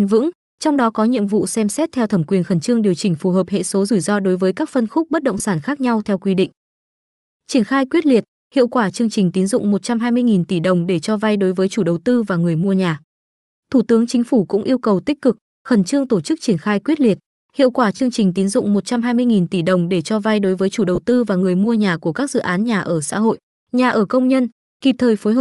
vững, trong đó có nhiệm vụ xem xét theo thẩm quyền khẩn trương điều chỉnh phù hợp hệ số rủi ro đối với các phân khúc bất động sản khác nhau theo quy định. Triển khai quyết liệt, hiệu quả chương trình tín dụng 120.000 tỷ đồng để cho vay đối với chủ đầu tư và người mua nhà. Thủ tướng Chính phủ cũng yêu cầu tích cực, khẩn trương tổ chức triển khai quyết liệt, hiệu quả chương trình tín dụng 120.000 tỷ đồng để cho vay đối với chủ đầu tư và người mua nhà của các dự án nhà ở xã hội, nhà ở công nhân, kịp thời phối